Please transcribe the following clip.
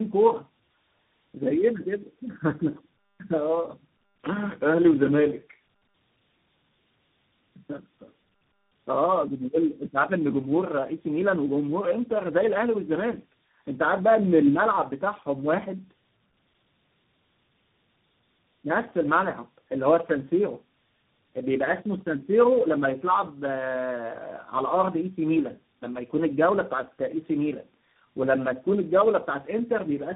كوره زينا كده اه اهلي وزمالك اه جمهور انت عارف ان جمهور آه، اي سي ميلان وجمهور انتر زي الاهلي والزمالك انت عارف بقى ان الملعب بتاعهم واحد نفس الملعب اللي هو السانسيرو بيبقى اسمه السانسيرو لما يتلعب آه، على ارض اي سي ميلان لما يكون الجوله بتاعت اي سي ميلان ولما تكون الجوله بتاعت انتر بيبقى